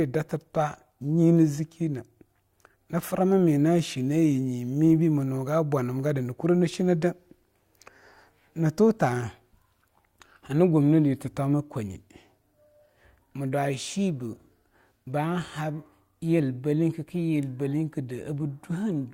datir twa nyini zikki ne a framami na shinne yinye mim bii mii nuga bwaningida nii kure nii shine deam nii tuta hani gummninyir titoma kwaye mii dwa sheabe baa hab yil baleauke kea yil baleaukide abii dohen